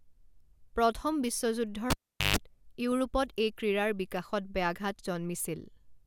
প্ৰথম বিশ্বযুদ্ধৰ সময়ত ইউৰোপত এই ক্ৰীড়াৰ বিকাশত ব্যাঘাত জন্মিছিল।